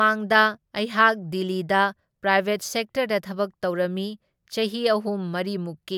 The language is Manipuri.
ꯃꯃꯥꯡꯗ ꯑꯩꯍꯥꯛ ꯗꯤꯜꯂꯤꯗ ꯄ꯭ꯔꯥꯏꯕꯦꯠ ꯁꯦꯛꯇꯔꯗ ꯊꯕꯛ ꯇꯧꯔꯝꯃꯤ ꯆꯍꯤ ꯑꯍꯨꯝ ꯃꯔꯤꯃꯨꯛꯀꯤ꯫